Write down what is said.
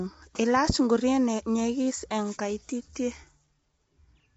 ilach ngorie ne nyegis eng kaititie